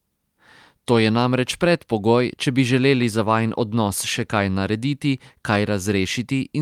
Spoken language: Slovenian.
To je namreč predpogoj, če bi želeli za vajin odnos še kaj narediti, kaj razrešiti